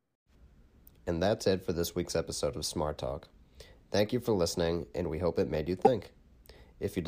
And that's it for this week's episode of Smart Talk. Thank you for listening, and we hope it made you think. If you'd